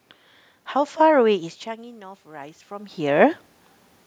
how far away is Changi North Rise from here